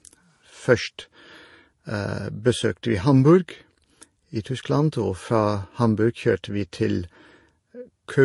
Først besøkte vi Hamburg i Tyskland, og fra Hamburg kjørte vi til